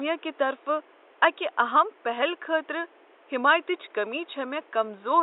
کہ طرفہٕ اکہ اہم پہل خٲطرٕ حمایتچ کمی چھ مےٚ کمزور